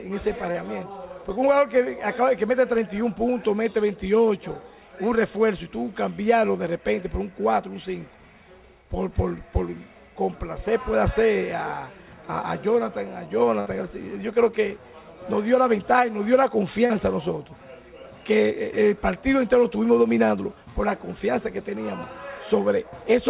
en ese Porque un jugador que acaba que mete 31 puntos, mete 28, un refuerzo, y tú cambiarlo de repente por un 4, un 5, por, complacer puede hacer a, Jonathan, a Jonathan. Yo creo que nos dio la ventaja y nos dio la confianza a nosotros. Que eh, el partido entero estuvimos dominándolo por la confianza que teníamos sobre esos